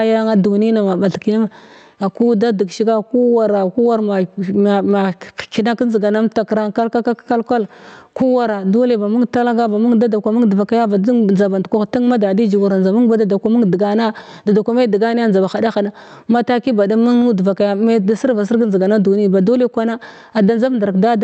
yam duniana ma bath kiyam ku uda degshiga ku wara ku war ma-ma-m-ma hekyna kamjdigana mtakran kalkal kakak-kal-kal ku wara dole ba mung talaga ba mung da da kwa muung devakaya njda band kwah tenn ma dat dij wuren njda mung da da kwa mung degana da da kwa me deganda njda ba hada hadan malaki badum mung nud devakaya me da sirva sir njdigana duniyi ba dole kwana ada dzang ndar kada da